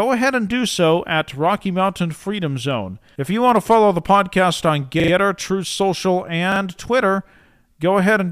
go ahead and do so at Rocky Mountain Freedom Zone. If you want to follow the podcast on GETTR, Truth Social, and Twitter, go ahead and